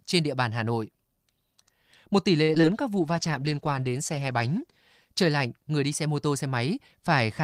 trên địa bàn Hà Nội. Một tỷ lệ lớn các vụ va chạm liên quan đến xe hai bánh. Trời lạnh, người đi xe mô tô xe máy phải khăn